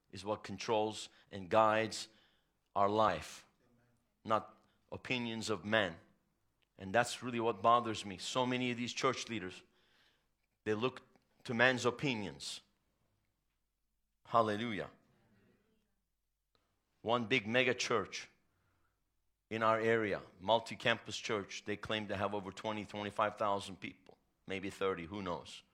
is what controls and guides our life, not opinions of men. And that's really what bothers me. So many of these church leaders, they look to men's opinions. Hallelujah. One big mega church in our area, multi campus church, they claim to have over 20, 25,000 people, maybe 30, who knows.